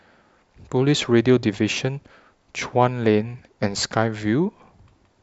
Police Radio Division Chuan Lane and Sky Vue